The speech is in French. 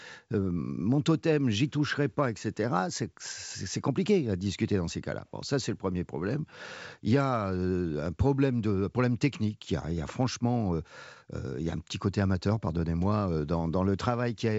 euh, mon totem, j'y toucherai pas, etc. C'est compliqué à discuter dans ces cas-là. Bon, ça, c'est le premier problème. Il y a un problème de problème technique. Il y a, franchement, il y a un petit côté amateur, pardonnez-moi, dans, dans, le travail qui a,